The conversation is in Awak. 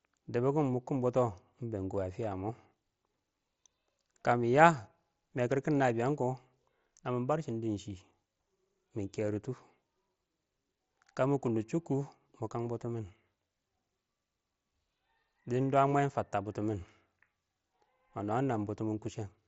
dɛbɪkɪn mʊkɪn bʊtʊ ɪn bɛn kɔ ə fɪyə mɔ, kə mɪyə mɛkɪrkɪn nəbɪyən kɔ nə mə bərsɪn dɪ shɪ mɛ kerɪtɪshɪ kə mʊ kʊm dɪ chʊb kʊ mʊkəm bʊtʊmɪn dɪn dwən mwɛ fəttɪn ə bʊtʊmɪn mə nwənwə bʊtʊmɪn kʊshɪ